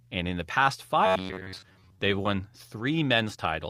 And in the past five years, they've won three men's titles,